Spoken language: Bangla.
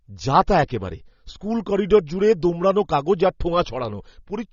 যা তা একেবারে! স্কুল করিডর জুড়ে দোমড়ানো কাগজ আর ঠোঙা ছড়ানো।